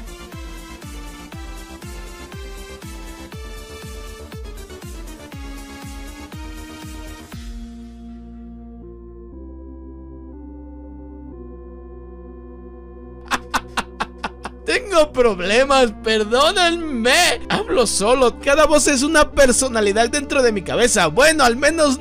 Tengo problemas, perdónenme. Hablo solo, cada voz es una personalidad dentro de mi cabeza. Bueno, al menos